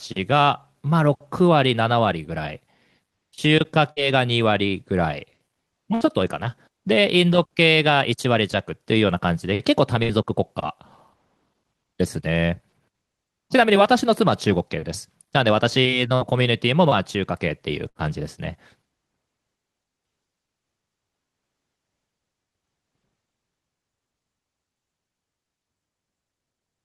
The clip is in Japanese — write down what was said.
ちが、まあ、6割7割ぐらい中華系が2割ぐらいもうちょっと多いかなでインド系が1割弱っていうような感じで結構多民族国家ですねちなみに私の妻は中国系ですなので私のコミュニティもまあ中華系っていう感じですね